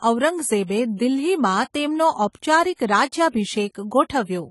ઔરંગઝેબે દિલ્હીમાં તેમનો ઔપચારિક રાજ્યાભિષેક ગોઠવ્યો.